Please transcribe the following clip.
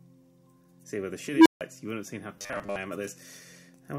See, with the shittier lights, you wouldn't have seen how terrible I am at this. How about